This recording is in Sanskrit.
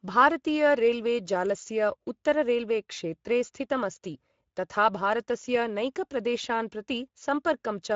भारतीय रेलवे जालस्य उत्तररेलवेक्षेत्रे स्थितम् अस्ति तथा भारतस्य नैकप्रदेशान् प्रति सम्पर्कं च